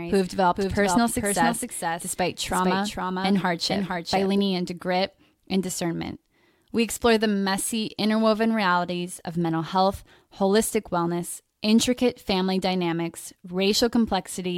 who have developed personal success despite trauma and hardship by leaning into grit and discernment. We explore the messy, interwoven realities of mental health, holistic wellness, intricate family dynamics, racial complexity,